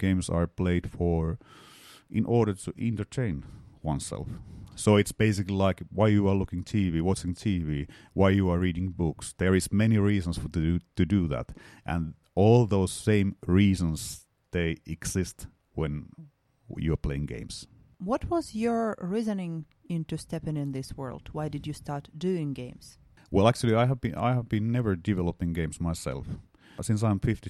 games are played for in order to entertain oneself. So it's basically like why you are looking TV, watching TV, why you are reading books. There is many reasons for to do, to do that, and all those same reasons they exist when you are playing games. What was your reasoning into stepping in this world? Why did you start doing games? Well, actually, I have been I have been never developing games myself since I'm 52